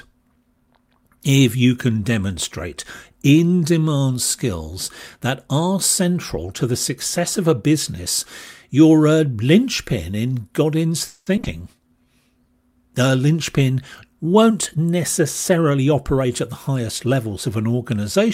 If you can demonstrate in demand skills that are central to the success of a business, you're a linchpin in Godin's thinking. A linchpin won't necessarily operate at the highest levels of an organisation,